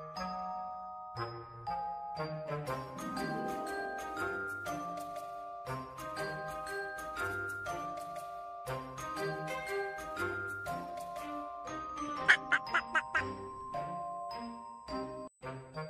Thank you.